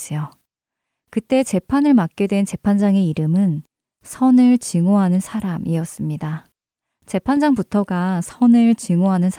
되지요. 그때 재판을 맡게 된 재판장의 이름은 선을 증오하는 사람이었습니다. 재판장부터가 선을 증오하는